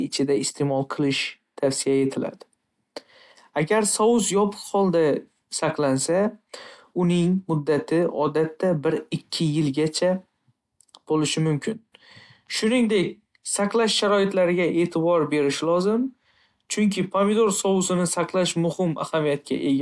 ichida iste'mol qilish tavsiya etiladi. Agar sous yopiq holda saqlansa, uning muddati odatda bir ikki yilgacha bo'lishi mumkin. Shuningdek, saqlash shartlariga e'tibor berish lozim, chunki pomidor sousini saqlash muhim ahamiyatga